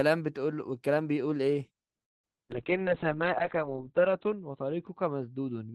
بتقول والكلام بيقول ايه لكن سماءك ممطرة وطريقك مسدود يبقى